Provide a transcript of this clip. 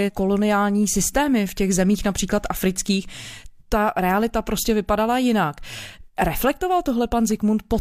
koloniální systémy v těch zemích, například afrických. Ta realita prostě vypadala jinak. Reflektoval tohle pan Zikmund